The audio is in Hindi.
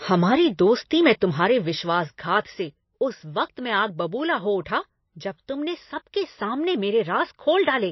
हमारी दोस्ती में तुम्हारे विश्वासघात से उस वक्त मैं आग बबूला हो उठा जब तुमने सबके सामने मेरे राज़ खोल डाले।